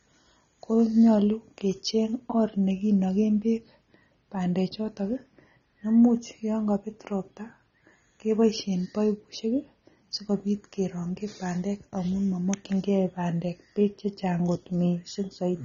ko nyolu kecheng orr neginogen bek bandek choton imuch yon kobet ropta keiboishen baibushek asigobit kerongi bandek amun momokin key bandek bek chechang got mising soiti.